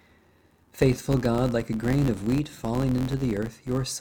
Faithful God, like a grain of wheat falling into the earth, your